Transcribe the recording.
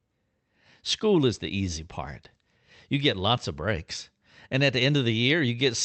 School is the easy part. You get lots of breaks. And at the end of the year, you get